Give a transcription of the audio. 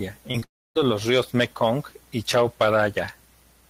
incluyendo los ríos Mekong y Chao Phraya.